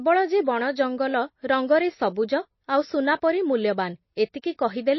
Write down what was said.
କେବଳ ଯେ ବଣ ଜଙ୍ଗଲ ରଙ୍ଗରେ ସବୁଜ, ଆଉ ସୁନାପରି ମୂଲ୍ୟବାନ୍, ଏତିକି କହିଦେଲେ